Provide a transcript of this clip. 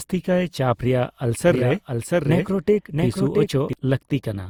ᱡᱟᱹᱥᱛᱤᱠᱟᱭ ᱪᱟᱯ ᱨᱮᱭᱟᱜ ᱟᱞᱥᱟᱨ ᱨᱮ ᱱᱮᱠᱨᱳᱴᱤᱠ ᱴᱤᱥᱩ ᱚᱪᱚᱜ ᱞᱟᱹᱠᱛᱤ ᱠᱟᱱᱟ ᱾